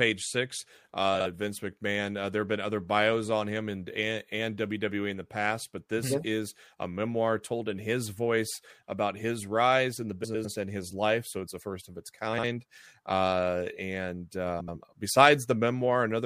page six, uh, Vince McMahon, uh, there have been other bios on him and, and, and WWE in the past, but this mm-hmm. is a memoir told in his voice about his rise in the business and his life. So it's a first of its kind. Uh, and um, besides the memoir, another